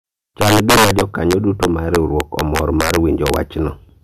chal gima jokanyo duto mar riwruok omor mar winjo wachno